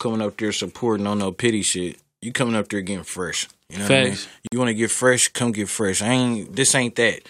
coming up there supporting on no pity shit you coming up there getting fresh. You know Facts. what I mean? You want to get fresh, come get fresh. I ain't this ain't that.